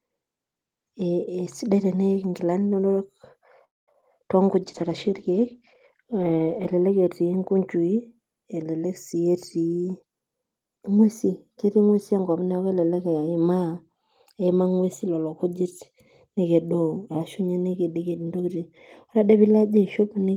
pemesidai niik nkilani tonkujit ashu torkiek melelek etii nkujui elelek etii ngwesu ketii ngwesi enkop neaku kelelek eimaa ngwesu lolo kujit nekedio ore pilo aishop